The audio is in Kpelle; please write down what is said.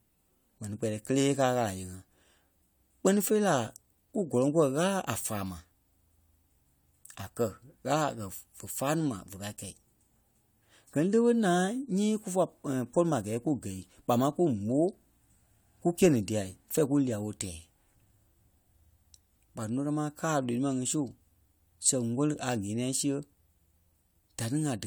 mɛni kpɛtɛɛ kélee káa Ɣâla yée-ŋa. Kpɛ́ni fêi la kú gɔlɔŋ kûɛ Ɣâla a fâa maa a kɛ̀, Ɣâla a kɛ̀ vè fâa ní ma ve pâi kɛ̂i. Gɛ ni le ɓé naa nyii ku fá pɔri ma a gɛɛ ku gɛ̂i kpaa máŋ ku mó kukîe-ni dîa fɛ̂ɛ kú lia-woo tɛɛ. Kpa núu támaa káa a lée nua ŋí su sɛŋ ŋwɛ̂li a ŋ̀eniɛi ŋí siɣei da ni ŋai